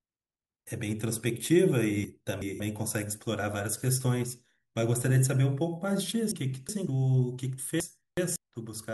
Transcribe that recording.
é bem introspectiva e também consegue explorar várias questões. Mas gostaria de saber um pouco mais de ti, assim, o que que tu, o que que tu fez? Tu buscar